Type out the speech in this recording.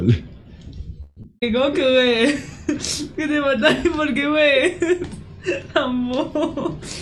¿Cómo que, güey? Que te mataste porque, güey. Amor.